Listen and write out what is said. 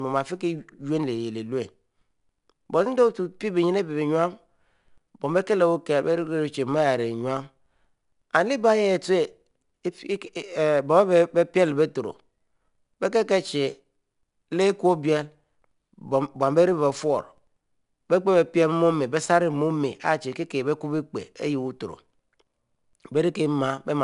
mu ifikieune uhyele yuieh but endieh ope-pieh bieyunbie nueh, bon bienkile wukieh, bieyuchie mu arieh ari mu ari mu arieh enu amd leh-bieyehieh hnnn bon abie be-pelebebo biekikieh chie leh-ik ble, benn bie ri befuno bei kpeh beisaru mu omar kikieh beqube- ipeh, bie rimieh bie